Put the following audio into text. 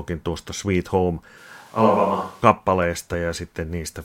tuosta Sweet Home Alabama-kappaleesta ja sitten niistä